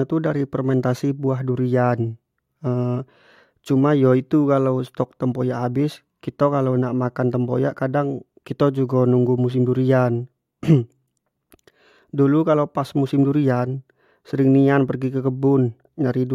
tu dari fermentasi buah durian cuma yo itu kalau stok tempoyak habis kito kalau nak makan tempoyak kadang jugo nunggu musim durian dulu kalau pas musim durian, sering nian pergi ke kebun nyari